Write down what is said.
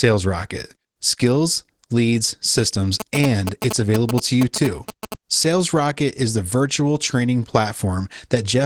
Sales Rocket skills, leads, systems, and it's available to you too. Sales Rocket is the virtual training platform that Jeff